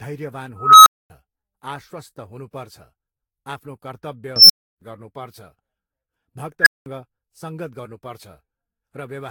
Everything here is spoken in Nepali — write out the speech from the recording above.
धैर्यवान आश्वस्त हुनुपर्छ, आफ्नो कर्तव्य गर्नुपर्छ, भक्तसँग सङ्गत गर्नुपर्छ र